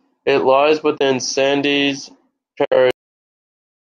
It lies within Sandys Parish,